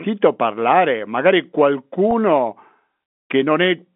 sentito parlare, magari qualcuno che non è